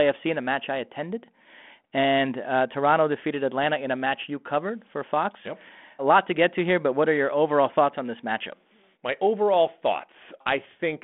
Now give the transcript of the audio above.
LAFC in a match I attended, and uh, Toronto defeated Atlanta in a match you covered for Fox. Yep. A lot to get to here, but what are your overall thoughts on this matchup? My overall thoughts I think